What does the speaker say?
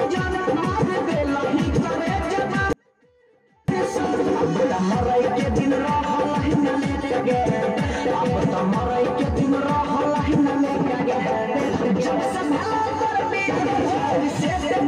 मरई के दिन रहल हिन लेके गे अब मरई के दिन रहल हिन लेके गे जब से भला कर मेरे से से